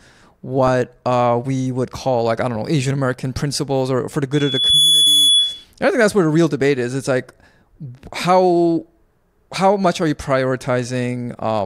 what uh, we would call like I don't know Asian American principles or for the good of the community. And I think that's where the real debate is. It's like how how much are you prioritizing um,